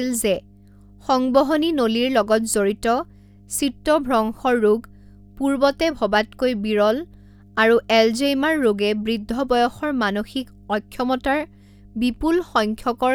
যে সংবহনী নলীৰ লগত জড়িত চিত্তভ্ৰংশ ৰোগ পূৰ্বতে ভবাতকৈ বিৰল আৰু এলঝেইমাৰ ৰোগে বৃদ্ধ বয়সৰ মানসিক অক্ষমতাৰ বিপুল সংখ্যকৰ